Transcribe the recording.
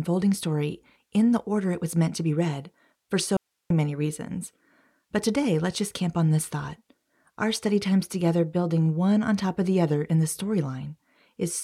unfolding story in the order it was meant to be read, for so many reasons. But today, let's just camp on this thought. Our study times together, building one on top of the other in the storyline, is